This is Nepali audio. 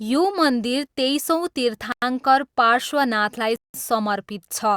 यो मन्दिर तेइसौँ तीर्थाङ्कर पार्श्वनाथलाई समर्पित छ।